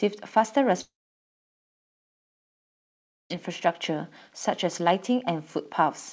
received faster infrastructure such as lighting and footpaths